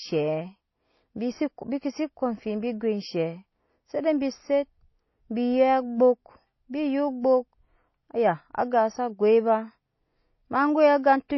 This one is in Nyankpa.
eshe bisase bikesi ko amfibi bi goi eshe sede bi set bi yek agbok bi yeek ogbok aya aga sa goi bama